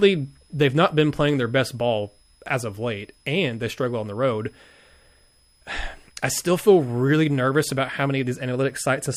lately they've not been playing their best ball as of late, and they struggle on the road. I still feel really nervous about how many of these analytics sites and